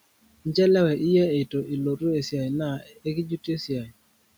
inchelewe iyie eitu ilotu esiai naa ekijuti esiai